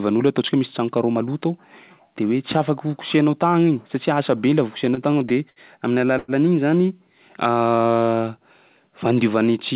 fandiovan'olo ataontsika hoe misy tsagno carreaux maloto ao de hoe tsy afaky ho kosehinao tagna iny satsia asa be laha vao kosehana tagna de amin'ny alalan'igny zany fandiova ny